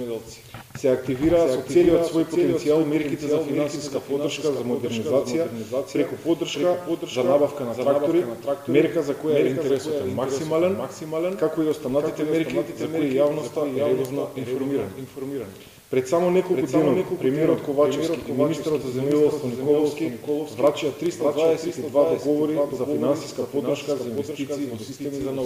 земјоделци. Се активираа со целиот свој потенцијал мерките за финансиска поддршка за модернизација преку поддршка за набавка на трактори, мерка за која интересот е максимален, како и останатите мерки за кои јавноста е редовно информирана. Пред само неколку денови премиерот Ковачевски и министерот за земјоделство Николовски врачија 322 договори за финансиска поддршка за инвестиции во системи за